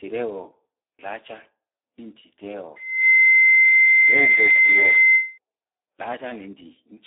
Etierɛɛpǝ wɔɔ, láa caa mɨ ŋ tii rɛɛwǝ wɔɔ, no oŋuŋkǝ kɨto wɔɔ, láa caa lǝŋ tii. ŋ